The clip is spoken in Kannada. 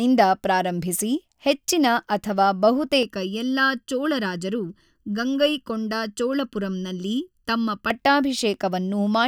ಪ್ರಾರಂಭಿಸಿ ಹೆಚ್ಚಿನ ಅಥವಾ ಬಹುತೇಕ ಎಲ್ಲಾ ಚೋಳ ರಾಜರು ಗಂಗೈಕೊಂಡ ಚೋಳಪುರಂನಲ್ಲಿ ತಮ್ಮ ಪಟ್ಟಾಭಿಷೇಕವನ್ನು